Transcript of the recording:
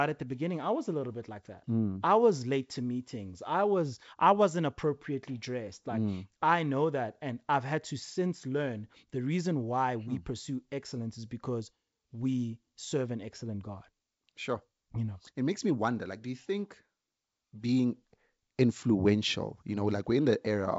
right at the beginning I was a little bit like that. Mm. I was late to meetings. I was I wasn't appropriately dressed. Like mm. I know that and I've had to since learn the reason why we hmm. pursue excellence is because we serve an excellent God. Sure. You know, it makes me wonder like, do you think being influential, you know, like we're in the era